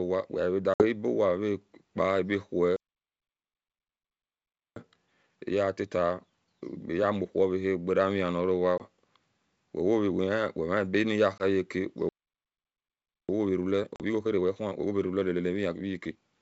wegahiradigebuwa gepa gewoe yetita ayemunuwo oregereya narowa we mani bani yakeyeka wegarerule gregi harauwehu egoverule laliy eveyoka